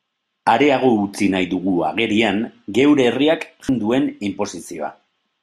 Areago utzi nahi dugu agerian geure herriak duen inposizioa.